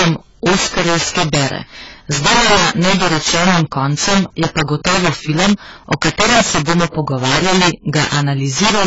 oskarjevske bere, z deloma nedorečenim koncem, je pa gotovo film, o katerem se bomo pogovarjali, ga analizirali,